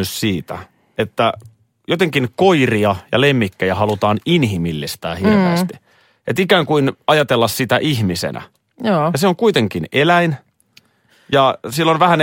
siitä, että jotenkin koiria ja lemmikkejä halutaan inhimillistää hirveästi. Mm. Että ikään kuin ajatella sitä ihmisenä. Joo. Ja se on kuitenkin eläin. Ja sillä on vähän